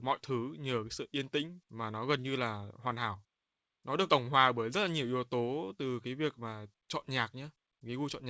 mọi thứ nhờ cái sự yên tĩnh mà nó gần như là hoàn hảo nó được tổng hòa bởi rất là nhiều yếu tố từ cái việc mà chọn nhạc nhé cái gu chọn